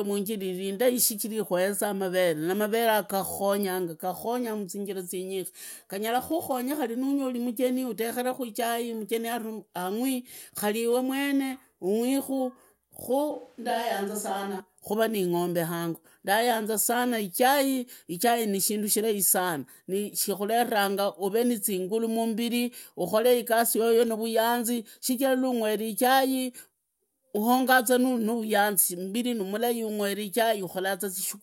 munjira ili indai shichila ikhueza mavere na mavere ago, gakukhonyanga gakukhonyanga, mu zinjila zinyinge, ganyala kuhonya kuri nunyoli mucheni, udekhelakhu ichai, mucheni angwii kuri iwe mwene ungwikhu, ku ndayanza sana kuraa ni ing’ombe hangoo, ndayanza sana ichai, ichai ni shindu shirahi sana ni shikuringanga uvee nizingulu mumbiri ukore igasi yoyo nu vuyanzi, shichila nunywele ichai uhungaa za nuri na vuyanzi mumbiri ni murahi nungwere ichai, ukhola